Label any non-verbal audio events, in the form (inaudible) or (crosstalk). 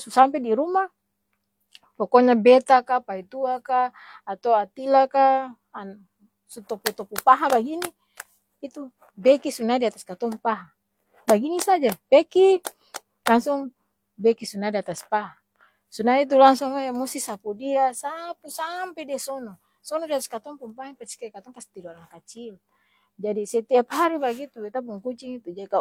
su sampe di ruma, poko nya beta kaa paitua kaa ato atila kaa an su topu-topu (noise) paha bagini, itu beki su nae di atas katong paha, bagini (noise) saja beki, (noise) langsung beki su nae di atas paha, su nae tu langsung e musti sapu dia, saapuu saampee dia sono, sono di atas katong pung paha percis kaya katong kas tidor ana kacil, jadi setiap hari bagitu beta pung kucing itu, ja'i kalo